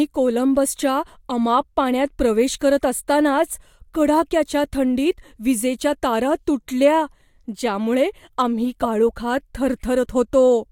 कोलंबसच्या अमाप पाण्यात प्रवेश करत असतानाच कडाक्याच्या थंडीत विजेच्या तारा तुटल्या, ज्यामुळे आम्ही काळोखात थरथरत होतो.